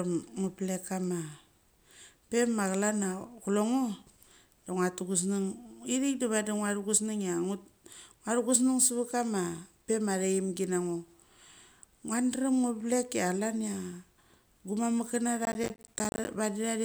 drom ngu pelek kama ve ma chlan n athlu ngo da ugia tu gusang ithek da vade nga thu gusang chai ngathugusang kama pe ma thengi nango ngia dram ngovelek cha chlan chia gumamek kancha tha thet vade tha